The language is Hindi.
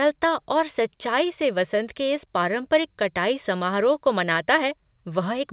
सरलता और सच्चाई से वसंत के इस पारंपरिक कटाई समारोह को मनाता है वह एक